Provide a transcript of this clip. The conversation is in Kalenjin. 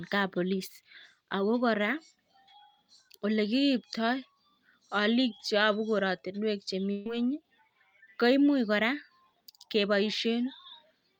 kapolis. Ako kora ole kiriptoi olik cheyobu koratinwek chem ng'weny koimuch kora keboishe